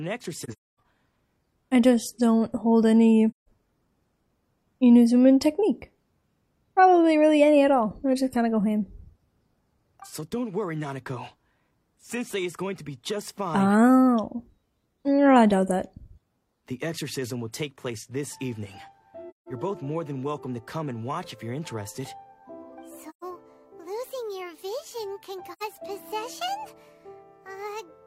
an exorcism. I just don't hold any Inazuman technique. Probably really any at all. We just kind of go ham. So don't worry, Nanako. Sensei is going to be just fine. Oh. Mm, I doubt that. The exorcism will take place this evening. You're both more than welcome to come and watch if you're interested. So, losing your vision can cause possession? Uh,